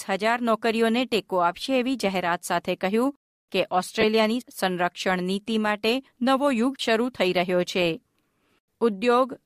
હજાર નોકરીઓને ટેકો આપશે એવી જાહેરાત સાથે કહ્યું કે ઓસ્ટ્રેલિયાની સંરક્ષણ નીતિ માટે નવો યુગ શરૂ થઈ રહ્યો છે ઉદ્યોગ